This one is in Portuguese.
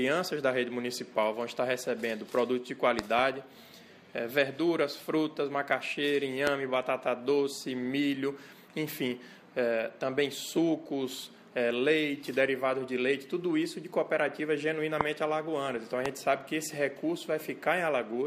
crianças da rede municipal vão estar recebendo produtos de qualidade, é, verduras, frutas, macaxeira, inhame, batata doce, milho, enfim, é, também sucos, é, leite, derivados de leite, tudo isso de cooperativas genuinamente alagoanas. Então a gente sabe que esse recurso vai ficar em Alagoas,